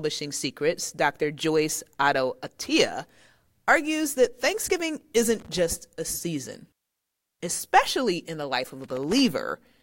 Publishing Secrets, Dr. Joyce Otto Atia, argues that Thanksgiving isn't just a season. Especially in the life of a believer,